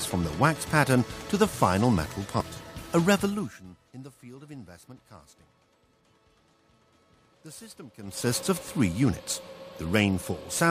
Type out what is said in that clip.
from the wax pattern to the final metal part. A revolution in the field of investment casting. The system consists of three units, the rainfall